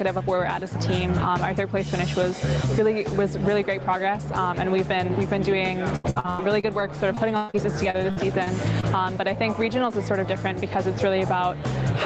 of where we're at as a team. Um, our third place finish was really was really great progress, um, and we've been we've been doing um, really good work sort of putting all the pieces together this season. Um, but I think regionals is sort of different because it's really about